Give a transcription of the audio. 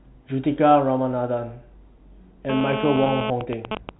Juthika Ramanathan and Michael Wong Hong Teng